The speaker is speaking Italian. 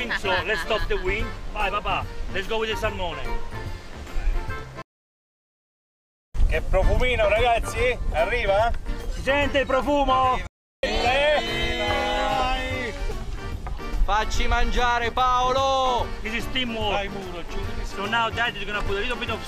so let's stop the wind. Vai papà, let's go with the salmone. Che profumino ragazzi, arriva? Si sente il profumo? sente? Vai. Facci mangiare Paolo! This is teamwork. So now dad is gonna put a little bit of